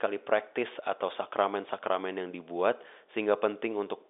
sekali praktis atau sakramen-sakramen yang dibuat sehingga penting untuk